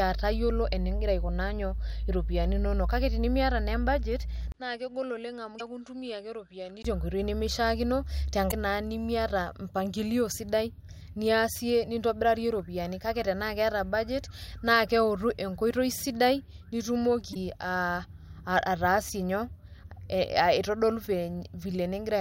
atayiolo ening'ira aikunaa nyoo iropiani inonok. Kake tenimiata naa embudget naa kegol oleng' amu keeku intumia ake iropiani te nkoitoi nemishaakino tenkaraki naa nemiata mpangilio sidai niasie nintobirarie ropiani, kake tenaake eeata budget naake eutu e nkoitoi sidai nitumoki aa ataasie nyoo aitodolu veny vile ning'ira